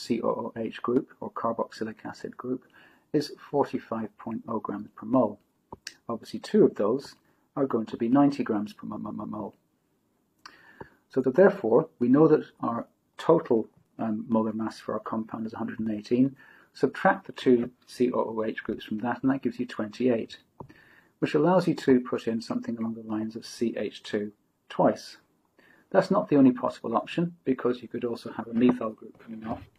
COOH group, or carboxylic acid group, is 45.0 grams per mole. Obviously two of those are going to be 90 grams per mole. So therefore, we know that our total um, molar mass for our compound is 118. Subtract the two COOH groups from that, and that gives you 28 which allows you to put in something along the lines of CH2 twice. That's not the only possible option because you could also have a methyl group coming off